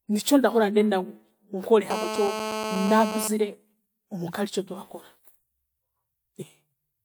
Nikyo ndahurira ndenda ngu nkore ahakuba nikyo naakuzire omuka arikyo turakora.